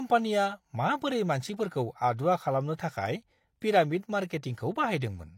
कम्पानिया माबोरै मानसिफोरखौ आदुवा खालामनो थाखाय पिरामिड मार्केटिंखौ बाहायदोंमोन!